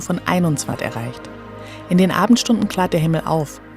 von 21 Grad erreicht. In den Abendstunden klart der Himmel auf.